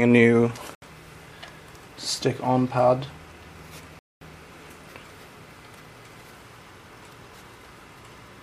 a new stick on pad